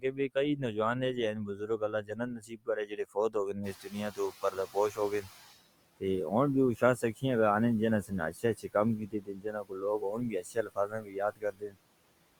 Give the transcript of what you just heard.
بھی کئی نوجوان ہیں جن بزرگ اللہ جنت نصیب کرے جو فود ہو گئے ہیں اس دنیا تو پردہ پوش ہو گئے ہیں تے ہون بھی اچھا سکھی ہیں۔ گانے جنہیں سن اچھے اچھے کام کیتے دن، جنہیں کو لوگ ہون بھی اچھا الفاظاں بھی یاد کر دن۔